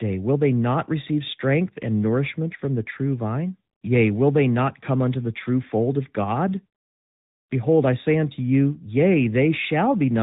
day will they not receive strength and nourishment from the true vine? Yea, will they not come unto the true fold of God? Behold, I say unto you, yea, they shall be